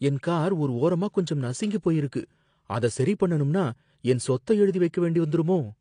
என் car ஒரு ஓரமா கொஞ்சம் நசுங்கி போயிருக்கு, அத சரி பண்ணனும்னா என் சொத்த எழுதி வைக்க வேண்டி வந்துருமோ!